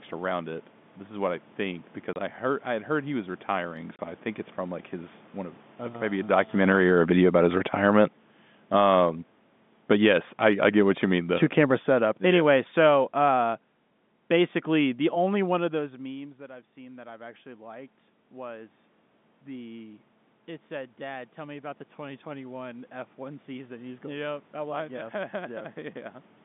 around it. This is what I think because I heard I had heard he was retiring, so I think it's from like his one of uh, maybe a uh. documentary or a video about his retirement. Um, but yes, I, I get what you mean. The two camera setup. Yeah. Anyway, so uh, basically, the only one of those memes that I've seen that I've actually liked was the it said, "Dad, tell me about the 2021 F1 season." He's going, "Yep, I lied." Yeah, yeah. yeah.